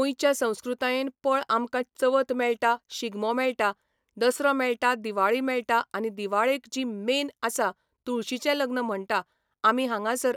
गोंयच्या संस्कृतायेन पळ आमकां चवथ मेळटा शिगमो मेळटा, दसरो मेळटा दिवाळी मेळटा आनी दिवाळेक जी मेन आसा तुळशीचें लग्न म्हणटा आमी हांगासर